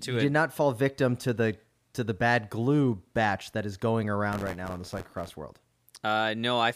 to you it. did not fall victim to the to the bad glue batch that is going around right now in the cyclocross world. Uh, no, I